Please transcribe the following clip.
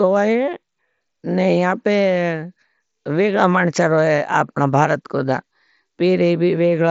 कोई है। यहाँ पे वेगला माणचा रहा है आपना भारत कोई दा। पेरे भी वेगला,